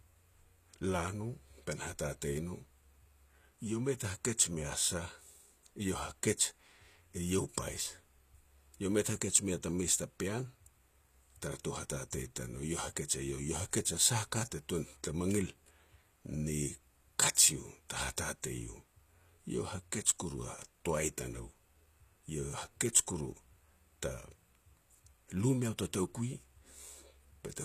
la no be na hatatei no. Eiau mei ta hakej mea sah, iau e hakej eiau pais, eiau mes ta hakej a sah a ka te tuan te mangil ni kaj iu te hatatei u, eiau hakej koru a toai tanou. Eiau hakej koru ta lu meiau ta tou kui bete